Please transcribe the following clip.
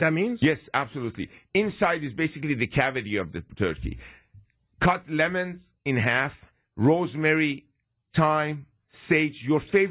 that means? Yes, absolutely. Inside is basically the cavity of the turkey. Cut lemons in half, rosemary, thyme, sage, your favorite